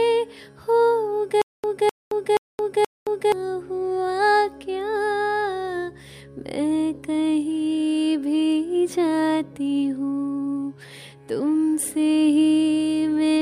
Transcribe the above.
जाती हूँ तुमसे ही